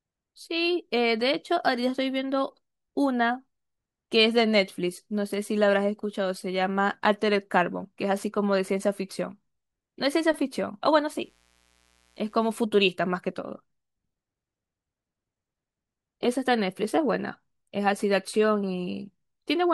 Sí, eh, de hecho, ahorita estoy viendo una que es de Netflix. No sé si la habrás escuchado. Se llama Altered Carbon, que es así como de ciencia ficción. No es ciencia ficción. o bueno, sí. Es como futurista más que todo. Esa está en Netflix, es buena. Es así de acción y tiene